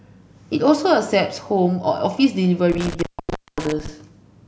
it also accepts home or office delivery